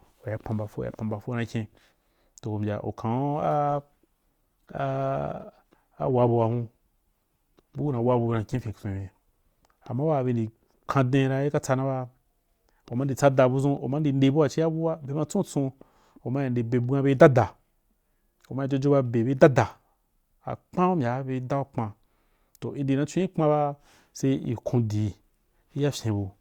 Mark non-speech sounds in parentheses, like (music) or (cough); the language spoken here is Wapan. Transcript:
pan mbafo pan mbafo na kyen u mbya u kan’u (hesitation) wabu a hun bu una wabu na kyen fin tswen, tanma waa be ndi kan den’i ra i ka tsana ba u ma ndi tsada budʒun u ma nde abua tia buu ba, bema tson’u tson u a nde bwan bee dada, u ma jojo ba be be dada akpan u mbyaa beri dau kpan toh i ndi na con’i kpan ba se i kon dii iya fyen bu